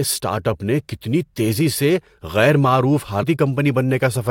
اس startup نے کتنی تیزی سے غیر معروف حالت پتی کمپنی بننے کا سفر